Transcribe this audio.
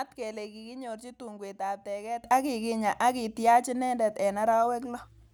kele kikinyorji tungwek ab teget ak kikinya akityaach inendet eng arawek lo.